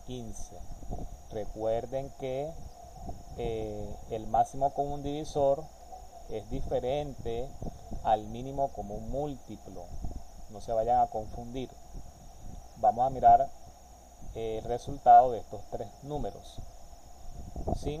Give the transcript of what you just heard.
15. Recuerden que eh, el máximo común divisor es diferente al mínimo común múltiplo. No se vayan a confundir. Vamos a mirar el eh, resultado de estos tres números.